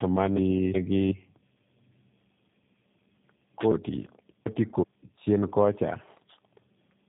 man gi koti koti chien kocha